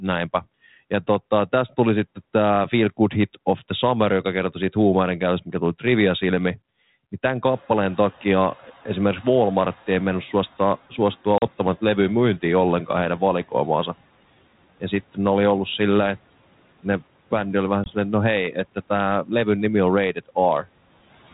näinpä. Ja tota, tästä tuli sitten tämä Feel Good Hit of the Summer, joka kertoi siitä huumaiden käytöstä, mikä tuli trivia silmi. Niin tämän kappaleen takia esimerkiksi Walmart ei mennyt suostua, suostua ottamaan levy myyntiin ollenkaan heidän valikoimaansa. Ja sitten ne oli ollut sillä, että ne bändi oli vähän silleen, no hei, että tämä levyn nimi on Rated R,